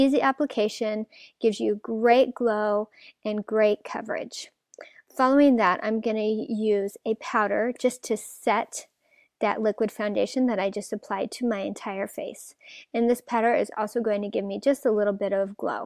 easy application, gives you great glow and great coverage. Following that, I'm going to use a powder just to set that liquid foundation that I just applied to my entire face. And this powder is also going to give me just a little bit of glow.